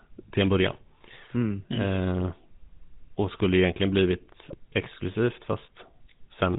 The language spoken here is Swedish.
till en början. Mm. Mm. Eh, och skulle ju egentligen blivit exklusivt fast Sen